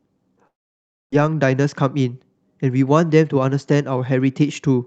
young diners come in and we want them to understand our heritage too